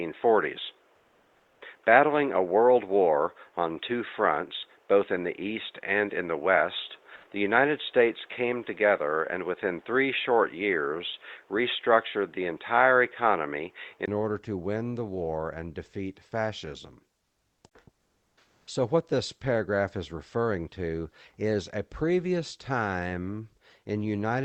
1940s. Battling a world war on two fronts, both in the East and in the West, the United States came together and within three short years restructured the entire economy in order to win the war and defeat fascism. So, what this paragraph is referring to is a previous time in United